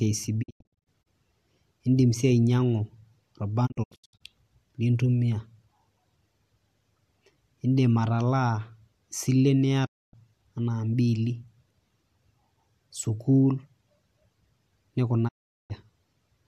kcb , indim sii ainyiangu bundles lintumia ,indim atalaa isilen niata anaa m`biili ,sukuul neikunaki